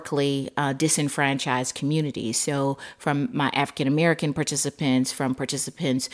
uh, disenfranchised communities. So, from my African American participants, from participants,